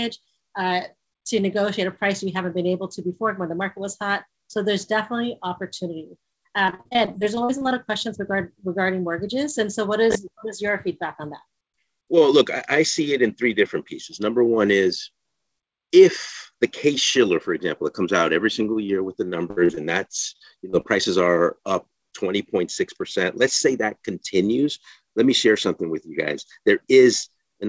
uh, to negotiate a price you haven't been able to before when the market was hot. So there's definitely opportunity. Um, Ed, there's always a lot of questions regard, regarding mortgages. And so what is, what is your feedback on that? Well, look, I, I see it in three different pieces. Number one is if the Case-Shiller, for example, that comes out every single year with the numbers and that's, you know, prices are up 20.6%. Let's say that continues. Let me share something with you guys. There is an